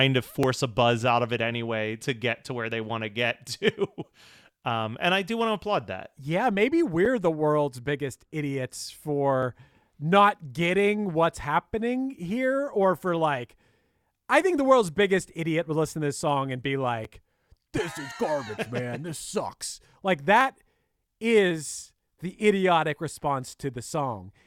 to force a buzz out of it anyway to get to where they want to get to. Um, and I do want to applaud that. Yeah, maybe we're the world's biggest idiots for not getting what's happening here or for like, I think the world's biggest idiot would listen to this song and be like, this is garbage, man. This sucks. Like that is the idiotic response to the song.